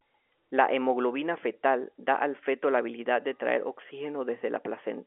La hemoglobina fetal da al feto la habilidad de traer oxígeno desde la placenta.